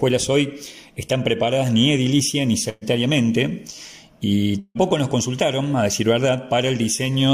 escuelas hoy están preparadas ni edilicia ni sanitariamente y tampoco nos consultaron, a decir verdad, para el diseño